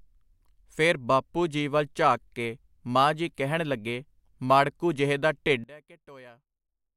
ਫਿਰ ਬਾਪੂ ਜੀ ਵੱਲ ਝਾਕ ਕੇ ਮਾਂ ਜੀ ਕਹਿਣ ਲੱਗੇ, ਮਾੜਕੂ ਜਿਹੇ ਦਾ ਢਿੱਡ ਐ ਕਿ ਟੋਇਆ.